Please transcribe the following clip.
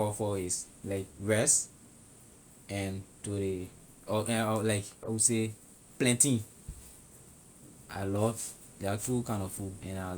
call for is like rice and to ley uh eh uh like let we say plantain I love that two kind of food and I